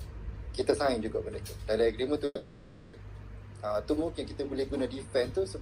kita sign juga benda tu. Dalam agreement tulis Ha, tu mungkin kita boleh guna defend tu